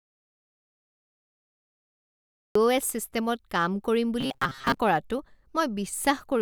POS ছিষ্টেমত কাম কৰিম বুলি আশা কৰাটো মই বিশ্বাস